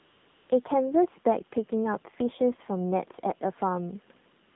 A canvas bag picking up fishes from nets at A farm